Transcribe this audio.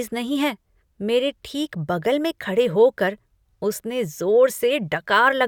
नहीं है। मेरे ठीक बगल में खड़े होकर उसने जोर से डकार